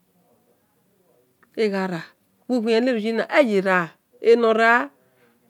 ne uweie wiyan yeera euora